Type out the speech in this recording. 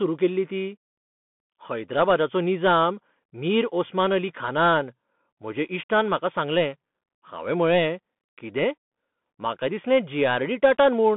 सुरू केल्ली ती? हैद्राबादाचो निजाम मीर ओसमान अली खानान," म्हज्या इश्टान म्हाका सांगलें. हावें म्हळेंः "कितें? म्हाका दिसलें जेआरडी टाटान म्हूण!"